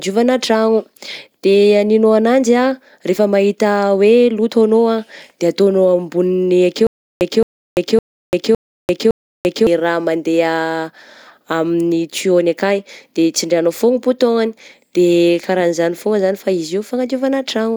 fagnadiovana trano, de agninonao ananjy ah rehefa mahita hoe loto anao ah de ataonao amboniny akeo raha mandeha amin'ny tiôgny akay, de sindrianao foagna bouttoany, de kara zany foana zany fa izy io fanadiovana tragno.